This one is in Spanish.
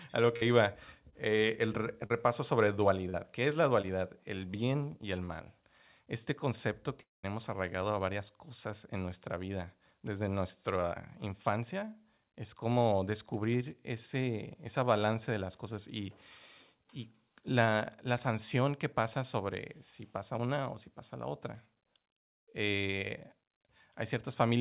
a lo que iba, eh, el repaso sobre dualidad. ¿Qué es la dualidad? El bien y el mal. Este concepto que tenemos arraigado a varias cosas en nuestra vida, desde nuestra infancia, es como descubrir ese, balance de las cosas y, y la, la sanción que pasa sobre si pasa una o si pasa la otra. Eh, hay ciertas familias